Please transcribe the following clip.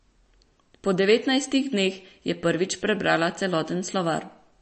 Po devetnajstih dneh je prvič prebrala celoten slovar.